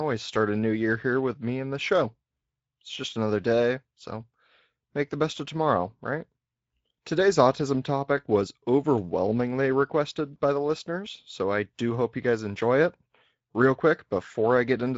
always start a new year here with me and the show. It's just another day, so make the best of tomorrow, right? Today's autism topic was overwhelmingly requested by the listeners, so I do hope you guys enjoy it. Real quick, before I get into